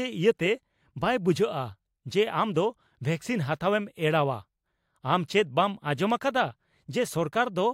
ᱤᱭᱟᱹᱛᱮ ᱵᱟᱭ ᱵᱩᱡᱷᱟᱹᱣᱼᱟ ᱡᱮ ᱟᱢ ᱫᱚ ᱵᱷᱮᱠᱥᱤᱱ ᱦᱟᱛᱟᱣᱮᱢ ᱮᱲᱟᱣᱼᱟ ᱾ ᱟᱢ ᱪᱮᱫ ᱵᱟᱢ ᱟᱸᱡᱚᱢ ᱟᱠᱟᱫᱼᱟ ᱡᱮ ᱥᱚᱨᱠᱟᱨ ᱫᱚ